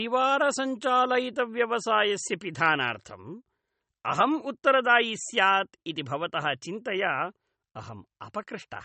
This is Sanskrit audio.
परिवारसञ्चालितव्यवसायस्य पिधानार्थं अहं उत्तरदायी स्यात् इति भवतः चिन्तया अहं अपकृष्टः।